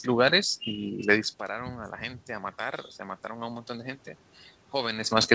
lugares y le dispararon a la gente a matar, o sea, mataron a un montón de gente, jóvenes más que